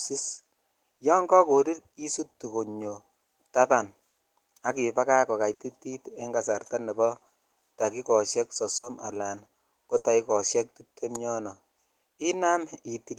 kosis yan kakorur isutu konyo tapan ak ibakach kokatititen kasarta nebo dakikoshek sosom inam